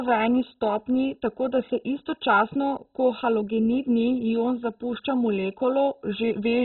v eni stopnji, tako da se istočasno, ko halogenidni ion zapušča molekulo, že